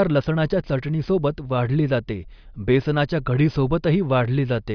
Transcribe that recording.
लसणाच्या चटणीसोबत वाढली जाते, बेसनाच्या कढीसोबतही वाढली जाते.